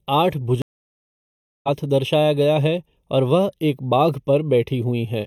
आठ भुजाओं साथ दर्शाया गया है और वह एक बाघ पर बैठी हुई है।